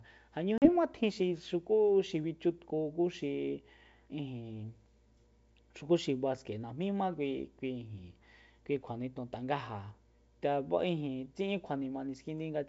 ja 'ñujíma tjin xi xuku xi bichutku xuku kuxi ijin xuku xi baske najmíma kui. kui kui kjua niton tanga ja nga ba'e tsi'in kjua nima niskindi nga